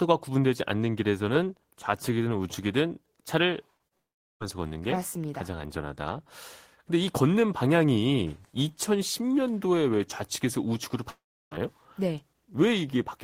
구분되지 않는 길에서는 좌측이든 우측이든 차를 보면서 걷는 게 맞습니다. 가장 안전하다. 근데 이 걷는 방향이 2010년도에 왜 좌측에서 우측으로 네. 왜 이게 바뀐